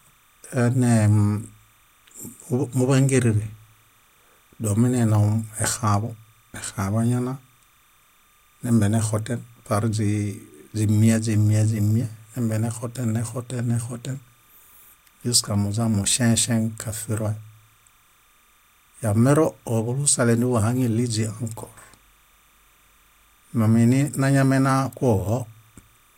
enee múḃangerere, domenenaw exãḃõ, exãḃõ eñana nembenexoten par źii- źimie źimie nembenexoten, nembenexoten, nembenexoten juska moźamoŝeeŝeŋ kafiro. Yamero obulusale núḃuhaŋeɭiźi ãkor. Mamininañamena kuho,